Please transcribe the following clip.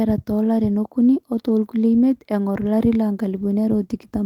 toolarin okuni o toorkulie imiet eng'or 2022